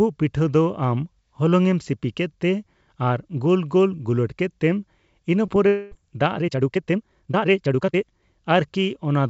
ᱯᱤᱴᱷᱟᱹ ᱫᱚ ᱟᱢ ᱦᱚᱞᱚᱝ ᱮᱢ ᱥᱤᱯᱤ ᱠᱮᱜᱛᱮ ᱟᱨ ᱜᱳᱞ ᱜᱳᱞ ᱜᱩᱞᱟᱹᱴ ᱠᱮᱜ ᱛᱮᱢ ᱤᱱᱟᱹ ᱯᱚᱨᱮ ᱫᱟᱜᱨᱮ ᱪᱟᱰᱚ ᱠᱮᱜᱛᱮᱢ ᱫᱟᱜᱨᱮ ᱪᱟᱰᱚ ᱠᱟᱛᱮᱜ ᱟᱨᱠᱤ ᱚᱱᱟ